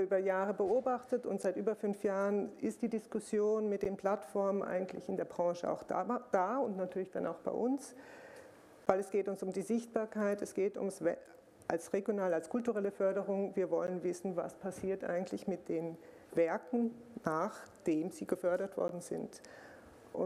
über Jahre beobachtet und seit über fünf Jahren ist die Diskussion mit den Plattformen eigentlich in der Branche auch da, da und natürlich dann auch bei uns weil es geht uns um die Sichtbarkeit, es geht ums als regional, als kulturelle Förderung. Wir wollen wissen, was passiert eigentlich mit den Werken, nachdem sie gefördert worden sind.